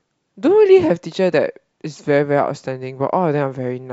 don't really have teacher that is very very outstanding but all of them are very